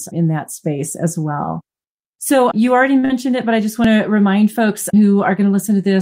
in that space as well so you already mentioned it but i just want to remind folks who are going to listen to this